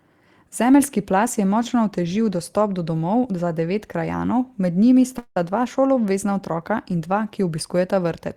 Zemeljski plaz je močno otežil dostop do domov za devet krajanov, med njimi sta dva šoloobvezna otroka in dva, ki obiskujeta vrtec.